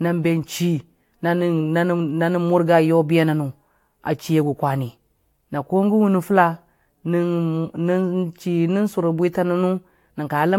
Nan ba chi nanan, nanan nanam monga yobiya naner chiya gu kwani na ko wuna fula nan, nan chi nan sur bwita nan man ka